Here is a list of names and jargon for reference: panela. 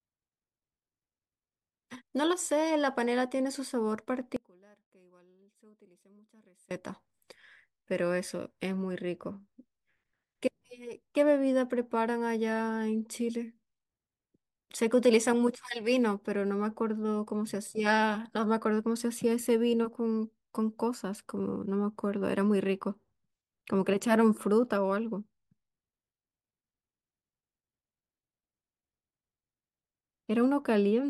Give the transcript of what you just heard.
No lo sé, la panela tiene su sabor particular, recetas, pero eso es muy rico. ¿Qué, qué bebida preparan allá en Chile? Sé que utilizan mucho el vino, pero no me acuerdo cómo se hacía, no me acuerdo cómo se hacía ese vino con, con cosas, como no me acuerdo, era muy rico. Como que le echaron fruta o algo. Era uno caliente.